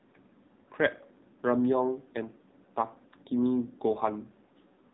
Crepe Ramyeon and Takikomi Gohan